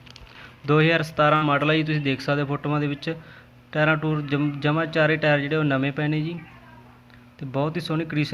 2017 model ਹੈ ਜੀ ਤੁਸੀਂ ਦੇਖ ਸਕਦੇ ਫੋਟੋਆਂ ਦੇ ਵਿੱਚ ਟਾਇਰਾਂ ਟੂਰ ਜਮਾ ਚਾਰੇ ਟਾਇਰ ਜਿਹੜੇ ਉਹ ਨਵੇਂ ਪਏ ਨੇ ਜੀ ਤੇ ਬਹੁਤ ਹੀ ਸੋਹਣੀ ਕੰਡੀਸ਼ਨ